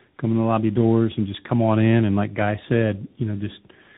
come in the lobby doors and just come on in. And like Guy said, you know, just